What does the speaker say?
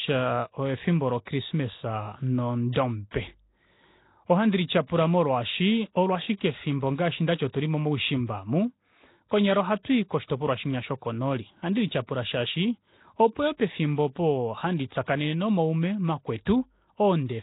kutyaa efimbo lo christmas nomudo mupe. Ohandi lityapula molwaashii olo ashike efimbo ngaashi ndati otuli momaushimba omu, konyala ohatu twii koshitopolwa shinya shoko nooli oha ndilityapula shaashi opo yoo pefimbo opo handi shakanene nomaume makwetu oo ndaefa